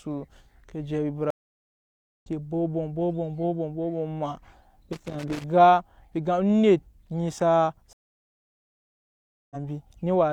asu, ke je a wa ebut ke bom- obom ma bete na embi embi ga onet onyi saa sa mbi eni waa